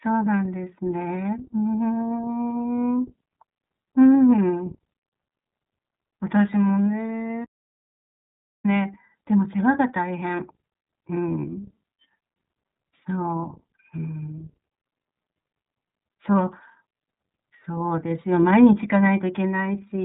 そうなんですね。うーん。うん。私もね、ね、でも世話が大変。うん。そう。うんそう、そうですよ。毎日行かないといけないし、